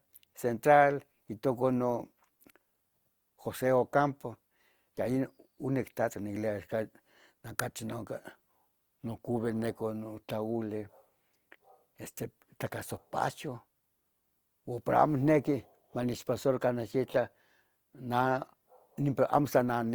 central, ituco no Jose Ocampo. Ya yonictato niquilia axan nacacge nunque nocuvi neco notlauli este, tlaca sopahyo uh pero amo nihyequi manechpasaro canah yitlah nah nimpa amo san